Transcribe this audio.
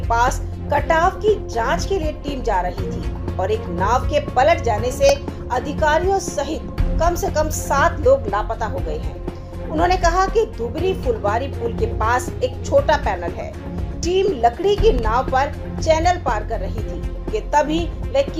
पास कटाव की जांच के लिए टीम जा रही थी और एक नाव के पलट जाने से अधिकारियों सहित कम से कम सात लोग लापता हो गए हैं उन्होंने कहा कि दुबरी फुलवारी पुल के पास एक छोटा पैनल है टीम लकड़ी की नाव पर चैनल पार कर रही थी कि तभी वह